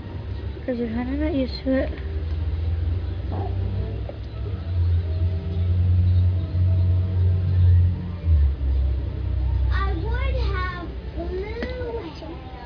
Because you're kind of not used to it. I would have blue.